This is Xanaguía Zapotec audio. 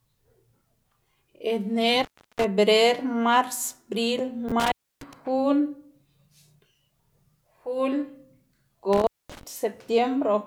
Ener febrer mars bril jun jul septiembr